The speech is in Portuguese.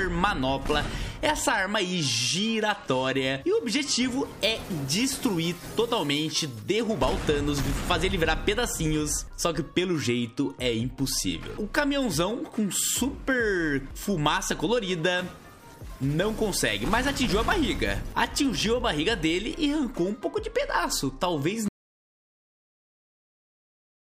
manopla essa arma aí giratória. E o objetivo é destruir totalmente, derrubar o Thanos, fazer ele virar pedacinhos. Só que pelo jeito é impossível. O caminhãozão com super fumaça colorida, não consegue, mas atingiu a barriga. Atingiu a barriga dele e arrancou um pouco de pedaço. Talvez